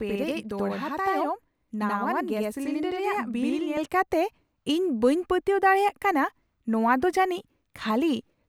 ᱯᱮᱨᱮᱡ ᱫᱚᱲᱦᱟ ᱛᱟᱭᱚᱢ ᱱᱟᱣᱟᱱ ᱜᱮᱥ ᱥᱤᱞᱤᱱᱰᱟᱨ ᱨᱮᱭᱟᱜ ᱵᱤᱞ ᱧᱮᱞ ᱠᱟᱛᱮ ᱤᱧ ᱵᱟᱹᱧ ᱯᱟᱹᱛᱣᱟᱹᱣ ᱫᱟᱲᱮᱭᱟᱜ ᱠᱟᱱᱟ ᱾ᱱᱚᱶᱟᱫᱚ ᱡᱟᱹᱱᱤᱡ ᱠᱷᱟᱹᱞᱤ